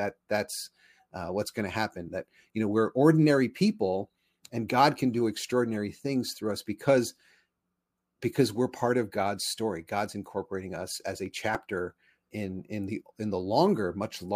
that that's uh, what's going to happen. That you know, we're ordinary people, and God can do extraordinary things through us because because we're part of God's story. God's incorporating us as a chapter in in the in the longer, much